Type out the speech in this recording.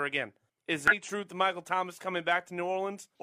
again. Is truth to Michael Thomas coming back to New Orleans,